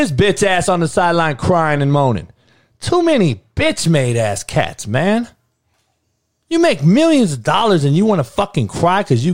bitch ass on the sideline crying and moaning. Too many bitch made ass cats, man. You make millions of dollars and you want to fucking cry because you